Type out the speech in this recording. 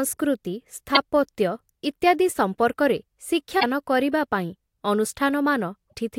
ସଂସ୍କୃତି ସ୍ଥାପତ୍ୟ, ଇତ୍ୟାଦି ସମ୍ପର୍କରେ, ଶିକ୍ଷା ପ୍ରଦାନ କରିବା ପାଇଁ, ଅନୁଷ୍ଠାନମାନ ଗଢ଼ିଉଠିଥିଲା